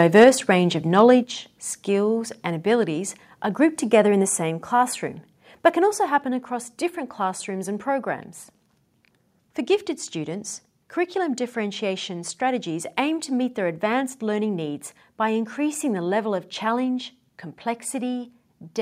diverse range of knowledge, skills, and abilities are grouped together in the same classroom, but can also happen across different classrooms and programs. For gifted students, curriculum differentiation strategies aim to meet their advanced learning needs by increasing the level of challenge, complexity,